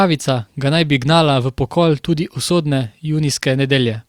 ga naj bi gnala v pokol tudi usodne junijske nedelje.